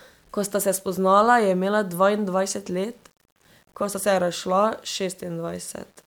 Ko sta se spoznala, je imela dvaindvajset let, ko sta se razšla, šestindvajset.